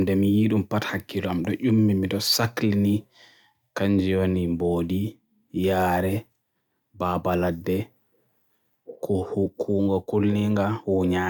ni no yimɓe ɓuri ndiyam e ɗum sabu ladde e hobbe ɓe jogi. Nyaari ɓe jogii lesɗe ko ɓe waɗi, e kadi ɓe waawi nanndude ndiyam ndokkere. Leo ɓe rewɓe waɗi ballal e ndiyanɗe, sabu mo jogii laawol moftorde e hoore, tee ɓe waawi jeyde rewɓe e ñaamude. Korkojam ɓe rewɓe waɗi ballal sabu ɓe jogi ɗum lesɗe, ɓe